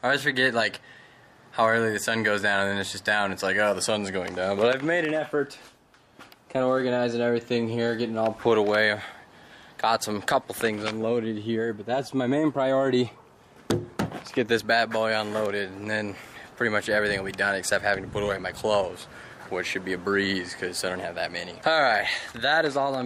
I always forget like how early the sun goes down and then it's just down. It's like, oh, the sun's going down. But I've made an effort, kind of organizing everything here, getting all put away. Got some couple things unloaded here, but that's my main priority. Let's get this bad boy unloaded and then pretty much everything will be done except having to put away my clothes, which should be a breeze because I don't have that many. All right, that is all I'm